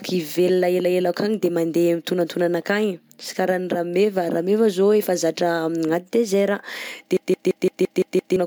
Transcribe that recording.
hivelona elaela akagny de mandeha mitonantonana akagny. _x000D_ Sy karaha ny rameva, rameva zao efa zatra aminaty désert,